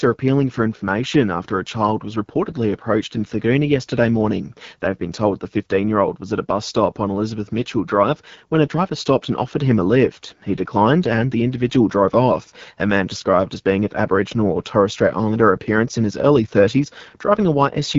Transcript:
are appealing for information after a child was reportedly approached in Thurgoona yesterday morning. They've been told the 15 year old was at a bus stop on Elizabeth Mitchell Drive when a driver stopped and offered him a lift. He declined and the individual drove off. A man described as being of Aboriginal or Torres Strait Islander appearance in his early 30s, driving a white